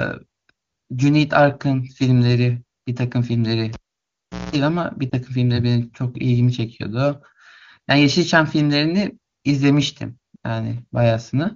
e, Cüneyt Arkın filmleri, bir takım filmleri. değil ama bir takım filmleri benim çok ilgimi çekiyordu. Yani Yeşilçam filmlerini izlemiştim. Yani bayasını.